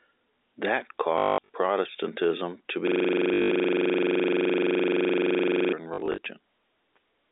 That caused Protestantism to be religion.